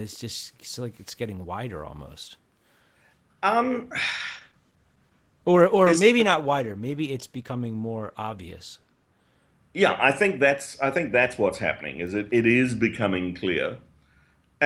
it's just it's like it's getting wider almost. Um. Or, or maybe not wider. Maybe it's becoming more obvious. Yeah, I think that's I think that's what's happening. Is it it is becoming clear,